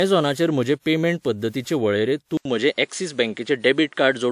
अमॅझॉनाचेर म्हजे पेमेंट पद्दतींचे वळेरेंत तूं म्हजें ऍक्सिस बॅंकेचें डॅबिट कार्ड